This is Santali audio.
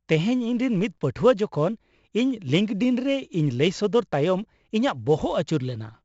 ᱛᱮᱦᱮᱧ ᱤᱧᱨᱮᱱ ᱢᱤᱫ ᱯᱟᱹᱴᱷᱩᱣᱟᱹ ᱡᱚᱠᱷᱚᱱ ᱤᱧ ᱞᱤᱝᱠᱰᱤᱱ ᱨᱮ ᱤᱧ ᱞᱟᱹᱭ ᱥᱚᱫᱚᱨ ᱛᱟᱭᱚᱢ ᱤᱧᱟᱹᱜ ᱵᱚᱦᱚ ᱟᱹᱪᱩᱨ ᱞᱮᱱᱟ ᱾